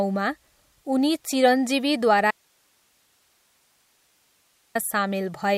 नौमा, उनी चिरञ्जीवीद्वारा सामेल भए।